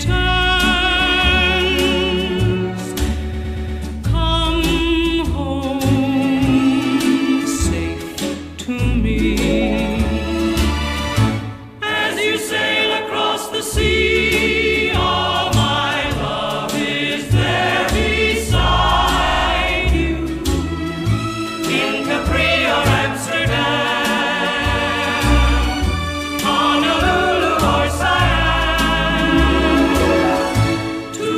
we sail across the sea.